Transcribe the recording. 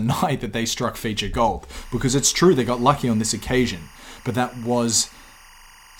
night that they struck feature gold. Because it's true, they got lucky on this occasion, but that was